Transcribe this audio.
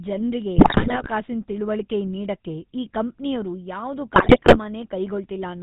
ಜನ್ರಿಗೆ ಹಣಕಾಸಿನ್ ತಿಳಿವಳಿಕೆ ನೀಡಕ್ಕೆ ಈ ಕಂಪ್ನಿಯೋರು ಯಾವ್ದೂ ಕಾರ್ಯಕ್ರಮನೇ ಕೈಗೊಳ್ತಿಲ್ಲ